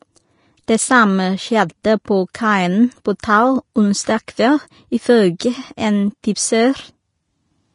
Det samme skjedde på kaien på Tau onsdag kveld, ifølge en tipser.